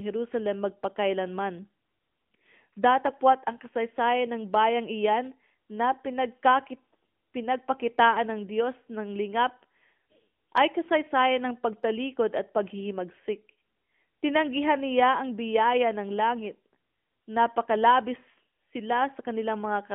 Jerusalem magpakailanman. Datapwat ang kasaysayan ng bayang iyan na pinagkakit, pinagpakitaan ng Diyos ng lingap ay kasaysayan ng pagtalikod at paghihimagsik. Tinanggihan niya ang biyaya ng langit. Napakalabis sila sa kanilang mga